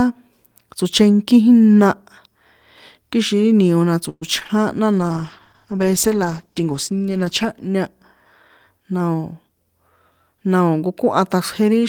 tsochenkí jína kixin ri nio na tsochján nána avece la ti nko̱siñe na chjánhña, na o̱, na o̱ nkokóha ṭꞌaxrje